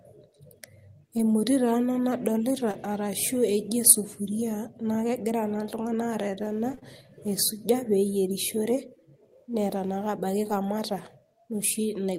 emoti taa ena nadolita arashu eji sufuria naa kegira naa oltungani arerena aisuja peyierishore, neeta naa baiki kamata noshi